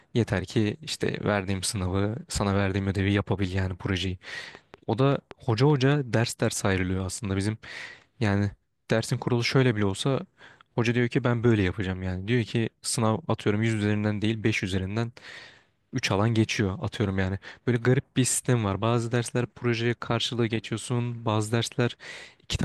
Yeter ki işte verdiğim sınavı, sana verdiğim ödevi yapabil yani projeyi. O da hoca hoca ders ders ayrılıyor aslında bizim. Yani dersin kurulu şöyle bile olsa hoca diyor ki ben böyle yapacağım yani. Diyor ki sınav atıyorum 100 üzerinden değil 5 üzerinden Üç alan geçiyor atıyorum yani. Böyle garip bir sistem var. Bazı dersler proje karşılığı geçiyorsun. Bazı dersler iki